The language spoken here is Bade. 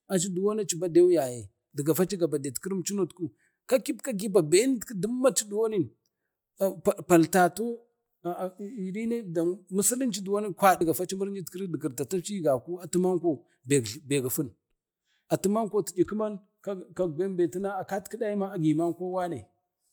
aci duwon aci baden yaye gafaci mur'yit kiri, dagatau gabadet kiri kakip-kakipa been dumma aci duwon igdamun palpatu aa ireno de musulici duwan kwadim de gafa muryitkir da karcacaci gaku atu manko be jla bek gifun kakan kuwa biya gafaci atu be gifun atimanko agi mamko wane.